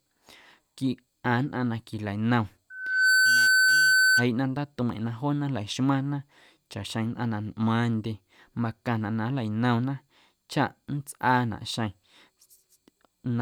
quiꞌaⁿ nnꞌaⁿ na quilanom na nntjeiꞌnaꞌ ndaatmeiⁿꞌ na joona laxmaⁿna chaꞌxjeⁿ nnꞌaⁿ na ntꞌmaaⁿndye macaⁿnaꞌ na nleinomna chaꞌ nntsꞌaanaꞌ xjeⁿ